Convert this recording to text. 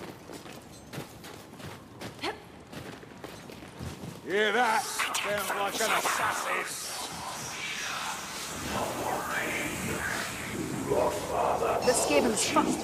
hear that? Sounds like an assassin. This gave him faster